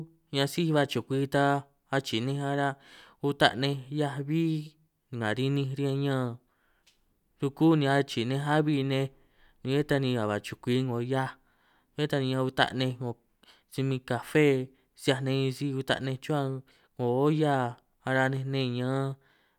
‘hiaj síj ba chukwi ta achi’i nej ara nej ûta’ nej hia’aj bbí ngà rininj riñan ñaan rukû nī achi’i nej ngà rininj riñan ña’an rukû nī achi’i nej a’bbi nej nī bé taj nī ka’ ba chukwi ‘ngō hiaj bé ta nī ñan uta’ nej ‘ngō si min kafé si ‘hiaj nej bin si ûta’ nej chuhuâ ‘ngō olla ara nej nne ñaan